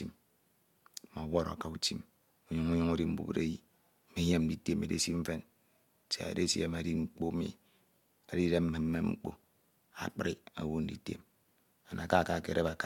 ofo ọnyuñ ọwọro aka utim unyuñ unyon udi mbubreyi me enyem nditem edesi mfen siak edesi emi edi mkpo emi edide mmen mmem akpri owu nditem. Ana aka akedep